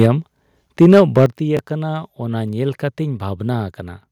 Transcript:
ᱛᱤᱱᱟᱹᱜ ᱵᱟᱹᱲᱛᱤ ᱟᱠᱟᱱᱟ ᱚᱱᱟ ᱧᱮᱞ ᱠᱟᱛᱮᱧ ᱵᱷᱟᱵᱽᱱᱟ ᱟᱠᱟᱱᱟ ᱾